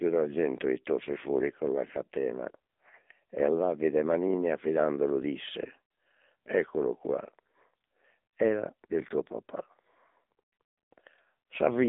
d'argento li tolse fuori con la catena e all'avide manine affidandolo disse, eccolo qua, era del tuo papà, sa